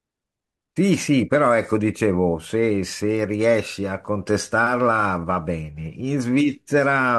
Sì, sì, però ecco, dicevo, se, se riesci a contestarla va bene. In Svizzera